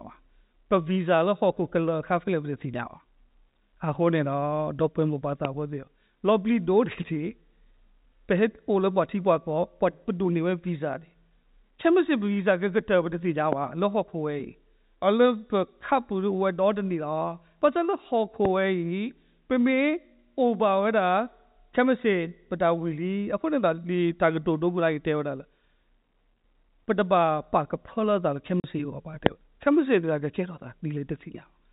ဝပဗီဇာလဟော့ကူကလခါဖနေပတစီညာဝအခုနေတော့ဒေါပွင့်မပါတာဘောဒီလော်ဘလီဒိုဒီတီပဟက်အိုလဘတိဘကောပတ်ပဒူနေဝဗီဇာဒီချမ်စစ်ဗီဇာကကတဘတတိကြပါလောဟခိုဝဲအလဘခပူရဝဒေါ်ဒနီလာပတ်စလဟခိုဝဲပမေအိုဘာဝဒါချမ်စစ်ပတာဝီလီအခုနဲ့တာလီတာဂတိုဒိုဘူလိုက်တဲဝဒါလားပတဘာပါကဖောလာတာချမစစ်ဝပါတဲချမ်စစ်တာကကဲတော့တာဒီလေတတိကြ